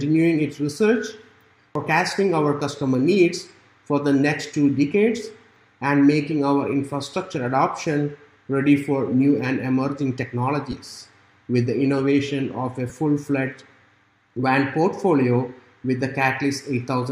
continuing its research forecasting our customer needs for the next two decades and making our infrastructure adoption ready for new and emerging technologies with the innovation of a full-fledged WAN portfolio with the Catalyst 8000